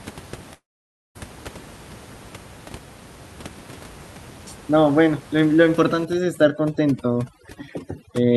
No, bueno, lo, lo importante es estar contento. Eh,